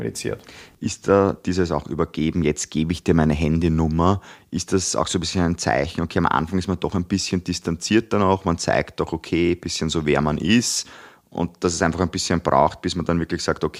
kommuniziert. Ist da dieses auch übergeben, jetzt gebe ich dir meine Handynummer, ist das auch so ein bisschen ein Zeichen, okay, am Anfang ist man doch ein bisschen distanziert dann auch, man zeigt doch, okay, ein bisschen so, wer man ist und dass es einfach ein bisschen braucht, bis man dann wirklich sagt,